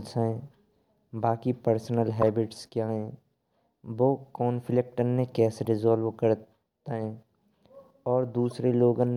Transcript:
हैं। बाकी personal habits क्या हैं बु कांफ्लिक्ट्स ने कैस रिज़ॉल्व करतेय और दुसरे लोगो ने